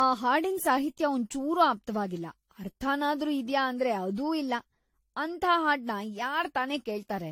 ಆ ಹಾಡಿನ್ ಸಾಹಿತ್ಯ ಒಂಚೂರೂ ಆಪ್ತವಾಗಿಲ್ಲ, ಅರ್ಥನಾದ್ರೂ ಇದ್ಯಾ ಅಂದ್ರೆ ಅದೂ ಇಲ್ಲ, ಅಂಥ ಹಾಡ್ನ ಯಾರ್ತಾನೇ ಕೇಳ್ತಾರೆ.